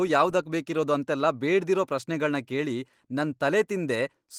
ಯಾವ್ದಕ್ ಬೇಕಿರೋದು ಅಂತೆಲ್ಲ ಬೇಡ್ದಿರೋ ಪ್ರಶ್ನೆಗಳ್ನ ಕೇಳಿ ನನ್ ತಲೆತಿನ್ದೇ